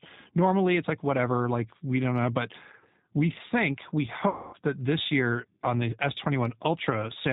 normally it's like whatever, like we don't know, but we think, we hope that this year on the S21 Ultra,